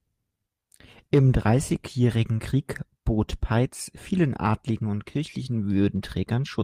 Im Dreißigjährigen Krieg bot Peitz vielen Adligen und kirchlichen Würdenträgern